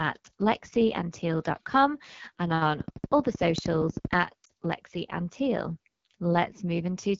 at lexiandteal.com and on all the socials at Lexi and Teal. Let's move into